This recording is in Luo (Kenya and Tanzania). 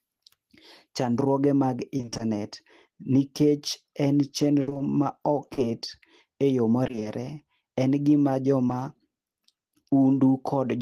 Chandruoge mag intanet. Nikech en chenro ma oket eyo moriere, en gima jo maundu kod